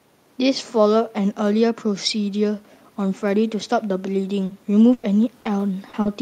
this followed an earlier procedure on Friday to stop the bleeding remove any unhealthy